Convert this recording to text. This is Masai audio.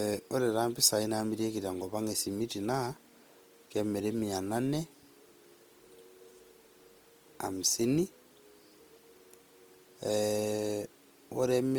ore taa impisai naamirieki esimiti naa, kemiri mia nane hamsini ore pee emiri